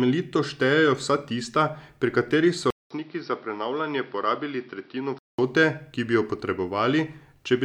temeljito štejejo vsa tista, pri katerih so lastniki za prenavljanje porabili tretjino vsote, ki bi jo potrebovali, če